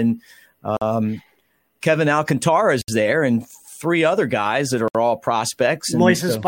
and um, Kevin Alcantara is there and three other guys that are all prospects. And Moises so,